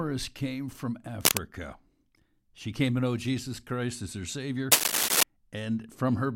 Doris came from Africa. She came to know Jesus Christ as her Savior, and from her